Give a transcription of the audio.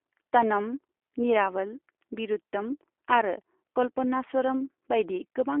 तनम, निरावल, विरुत्तम आरो कल्पनास्वरम बायदि गोबां